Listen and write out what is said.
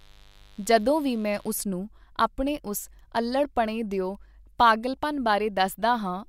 ਜਦੋਂ ਵੀ ਮੈਂ ਉਸ ਨੂੰ ਆਪਣੇ ਉਸ ਅਲ੍ਹੜਪਣੇ ਦਿਓ ਪਾਗਲਪਨ ਬਾਰੇ ਦਸਦਾ ਹਾਂ,